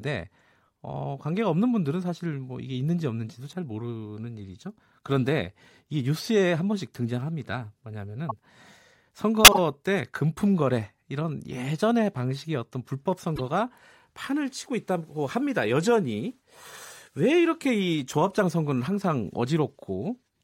텐데 어, 관계가 없는 분들은 사실 뭐 이게 있는지 없는지도 잘 모르는 일이죠. 그런데 이 뉴스에 한 번씩 등장합니다. 뭐냐면은 선거 때 금품 거래 이런 예전의 방식의 어떤 불법 선거가 판을 치고 있다고 합니다. 여전히 왜 이렇게 이 조합장 선거는 항상 어지럽고